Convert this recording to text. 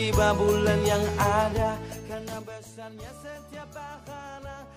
tiba, bulan yang ada Karena besarnya setiap pahala